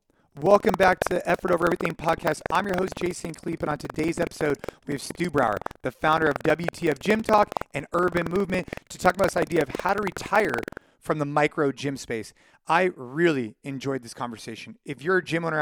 Welcome back to the Effort Over Everything podcast. I'm your host, Jason Khalipa, and on today's episode, we have Stu Brauer, the founder of WTF Gym Talk and Urban Movement, to talk about this idea of how to retire from the micro gym space. I really enjoyed this conversation. If you're a gym owner